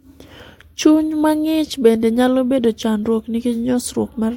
Chuny ma ng'ich bende nyalo bedo chandruok nikech nyosruok mar